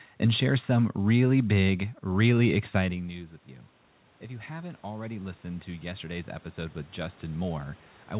and share some really big, really exciting news with you. If you haven't already listened to yesterday's episode with Justin Moore, I